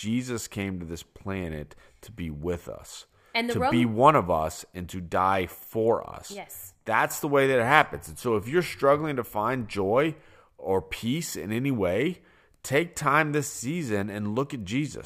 Jesus came to this planet to be with us. And to Roman- be one of us and to die for us. Yes. That's the way that it happens. And so if you're struggling to find joy or peace in any way, take time this season and look at Jesus.